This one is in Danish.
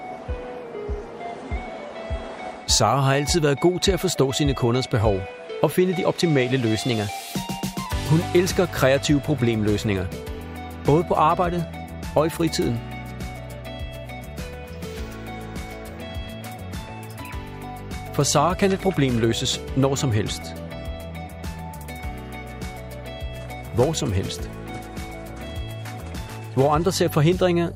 Sara har altid været god til at forstå sine kunders behov og finde de optimale løsninger. Hun elsker kreative problemløsninger, både på arbejdet og i fritiden. For Sara kan et problem løses når som helst. Hvor som helst. Hvor andre ser forhindringer,